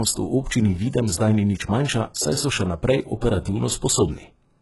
v občini Videm zdaj ni nič manjša, saj so še naprej operativno sposobni.